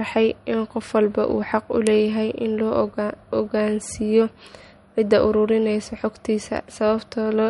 sharaxay in qof walba uu xaq u leeyahay in la ogaansiyo cidda uruurineysa xogtiisa sababta loo